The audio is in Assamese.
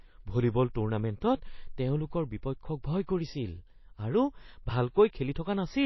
ভলীবল টুৰ্ণামেণ্টত তেওঁলোকৰ বিপক্ষক ভয় কৰিছিল আৰু ভালকৈ খেলি থকা নাছিল।